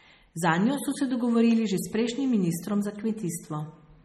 Zanjo so se dogovorili že s prejšnjim ministrom za kmetijstvo.